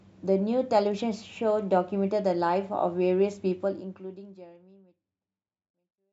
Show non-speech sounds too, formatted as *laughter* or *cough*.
the new televisions show documented the life of various people including Jeremy *unintelligible* Monteiro